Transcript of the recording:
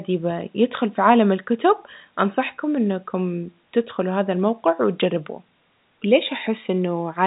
يبى يدخل في عالم الكتب أنصحكم أنكم تدخلوا هذا الموقع وتجربوه ليش أحس أنه